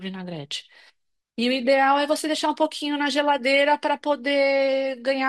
vinagrete. E o ideal é você deixar um pouquinho na geladeira para poder ganhar